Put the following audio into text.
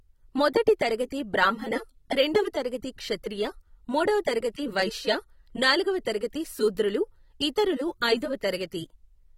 మొదటి తరగతి బ్రాహ్మణ, రెండవ తరగతి క్షత్రియ, మూడో తరగతి వైశ్య, నాల్గవ తరగతి శూద్రులు, ఇతరులు ఐదవ తరగతి.